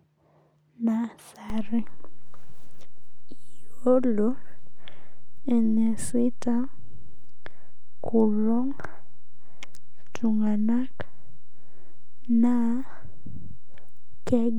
nursery . Iyiolo eneasita kulo tung'ana naa